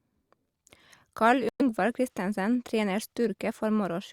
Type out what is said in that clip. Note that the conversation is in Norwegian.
Carl Yngvar Christensen trener styrke for moro